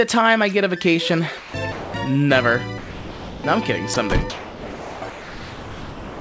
time I get a vacation? Never. No, I'm kidding, someday.